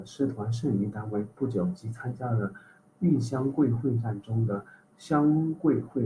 师团剩余单位不久即参加了豫湘桂会战中的湘桂会